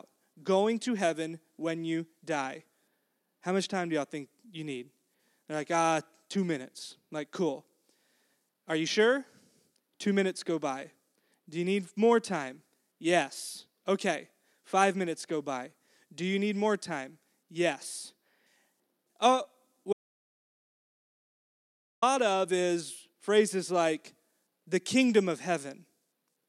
going to heaven when you die. How much time do y'all think you need? They're like, ah, two minutes. I'm like, cool. Are you sure? Two minutes go by. Do you need more time? Yes. Okay. Five minutes go by. Do you need more time? Yes. Oh, wait. lot of is phrases like the kingdom of heaven.